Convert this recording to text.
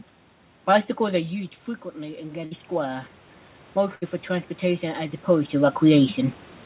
Bicycles are used frequently in Getty Square, mostly for transportation as opposed to recreation.